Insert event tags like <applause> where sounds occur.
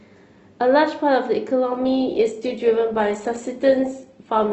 a large part of the economy is still driven by <unintelligible>